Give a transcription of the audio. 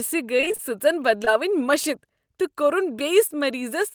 نرسہِ گٔیہ سٕژن بدلاوٕنۍ مشِتھ تہٕ كوٚرُن بیٚیس مریضس